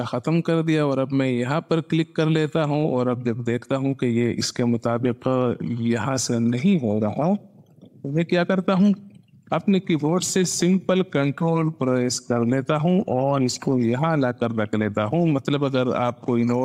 ख़त्म कर दिया और अब मैं यहाँ पर क्लिक कर लेता हूँ और अब जब देखता हूँ कि ये इसके मुताबिक यहाँ से नहीं हो रहा तो मैं क्या करता हूँ अपने कीबोर्ड से सिंपल कंट्रोल प्रेस कर लेता हूँ और इसको यहाँ ला कर रख लेता हूँ मतलब अगर आपको इनोर